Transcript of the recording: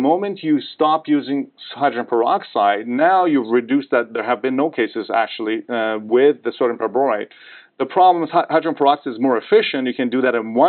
moment you stop using hydrogen peroxide, now you've reduced that. There have been no cases actually uh, with the sodium perborate. The problem is hydrogen peroxide is more efficient. You can do that in one